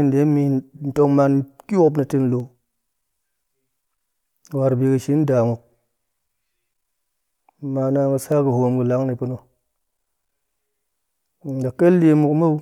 deto mi tong man tiop na̱ to lu war bi ga̱ shin nda muk naan ga̱sa ga̱ hoom ga̱lang di pa̱na̱, hen la ƙa̱l die muk mou